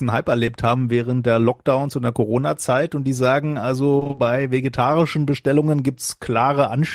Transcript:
einen Hype erlebt haben während der Lockdowns und der Corona-Zeit und die sagen also, bei vegetarischen Bestellungen gibt's klare